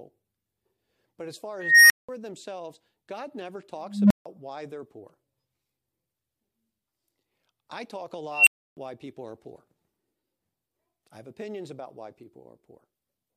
But as far poor themselves, God never talks about why they're poor. I talk a lot why people are poor. I have opinions about why people are poor.